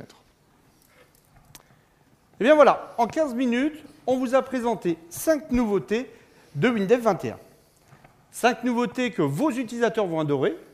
Et eh bien voilà, en 15 minutes, on vous a présenté 5 nouveautés de Windows 21. 5 nouveautés que vos utilisateurs vont adorer